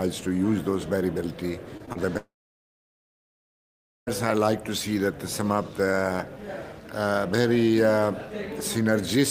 to use those variability for the years, I like to see that some of the uh, very uh, synergistic